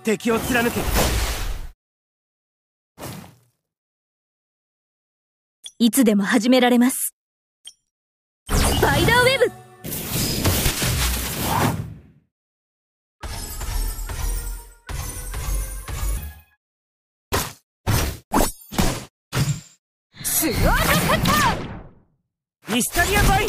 敵を貫けいつでも始められますスパイダーウェブスゴーカッタースタリアバイ